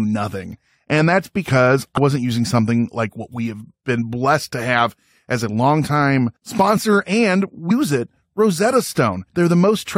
nothing. And that's because wasn't using something like what we have been blessed to have as a longtime sponsor and we use it Rosetta Stone. They're the most